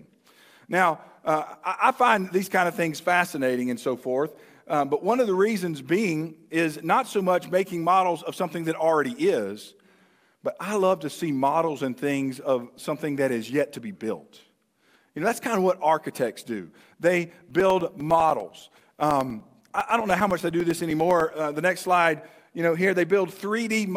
Now, uh, I find these kind of things fascinating and so forth. Um, but one of the reasons being is not so much making models of something that already is, but I love to see models and things of something that is yet to be built. You know, that's kind of what architects do. They build models. Um, I, I, don't know how much they do this anymore. Uh, the next slide, you know, here they build 3D